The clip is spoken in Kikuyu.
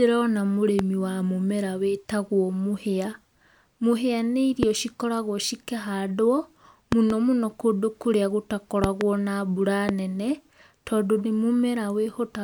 ndirona mũrĩmĩ wa mũmera wĩtagwo mũhĩa. Mũhĩa nĩ irio cikoragwo cikahandwo mũno mũno kũndũ kũrĩa gũtakoragwo na mbũra nene tondũ nĩ mũmera wĩhotaga